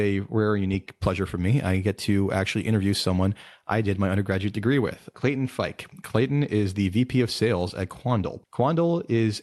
a rare, unique pleasure for me. I get to actually interview someone I did my undergraduate degree with, Clayton Fike. Clayton is the VP of Sales at Quandl. Quandl is